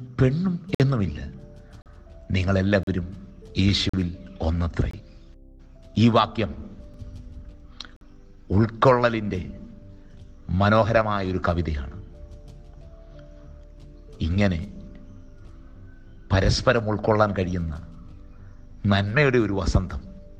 പെണ്ണും എന്നുമില്ല നിങ്ങളെല്ലാവരും യേശുവിൽ ഒന്നത്രേ ഈ വാക്യം ഉൾക്കൊള്ളലിൻ്റെ മനോഹരമായൊരു കവിതയാണ് ഇങ്ങനെ പരസ്പരം ഉൾക്കൊള്ളാൻ കഴിയുന്ന നന്മയുടെ ഒരു വസന്തം